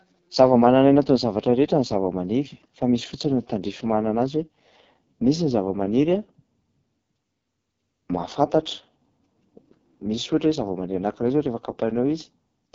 Zava-mananaina toy ny zavatra rehetra ny zava maniry fa misy fotsiny ny tandrify manana azy hoe misy ny zava-maniry a mahafantatra, misy ohatra hoe zava-maniry anankiray zao rehefa kapainao izy